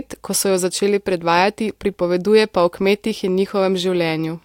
let, ko so jo začeli predvajati, pripoveduje pa o kmetih in njihovem življenju.